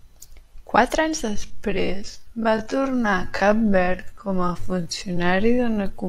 Quatre anys després, va tornar a Cap Verd com funcionari d'una